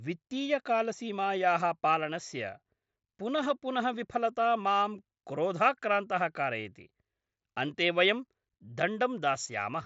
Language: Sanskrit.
वित्तीयकालसीमायाः पालनस्य पुनः पुनः विफलता मां क्रोधाक्रान्तः कारयति, अन्ते वयं दण्डं दास्यामः।